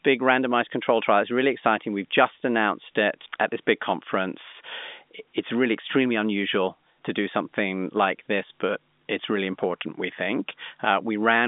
big randomized control trial. It's really exciting. We've just announced it at this big conference. It's really extremely unusual to do something like this, but it's really important, we think. Uh, we ran